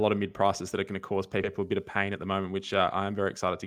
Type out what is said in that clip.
lot of mid prices that are going to cause people people a bit of pain at the moment, which uh, I am very excited to